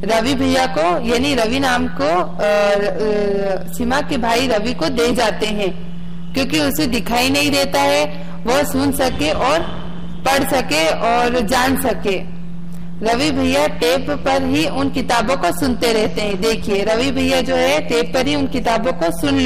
रवि भैया को यानी रवि नाम को सीमा के भाई रवि को दे जाते हैं क्योंकि उसे दिखाई नहीं देता है वह सुन सके और पढ़ सके और जान सके रवि भैया टेप पर ही उन किताबों को सुनते रहते हैं देखिए रवि भैया जो है टेप पर ही उन किताबों को सुन